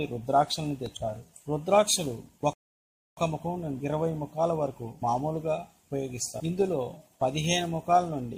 రుద్రాక్షలను తెచ్చారు రుద్రాక్షలు ఒక ముఖం నుండి ఇరవై ముఖాల వరకు మామూలుగా ఉపయోగిస్తారు ఇందులో పదిహేను ముఖాల నుండి